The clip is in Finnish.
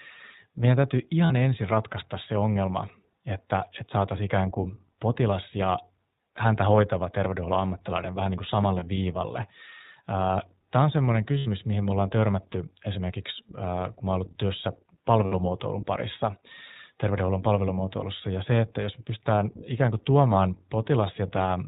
meidän täytyy ihan ensin ratkaista se ongelma, että, että saataisiin ikään kuin potilas ja häntä hoitava terveydenhuollon ammattilainen vähän niin kuin samalle viivalle – Tämä on semmoinen kysymys, mihin me ollaan törmätty esimerkiksi, kun mä ollut työssä palvelumuotoilun parissa, terveydenhuollon palvelumuotoilussa, ja se, että jos me pystytään ikään kuin tuomaan potilas ja tämä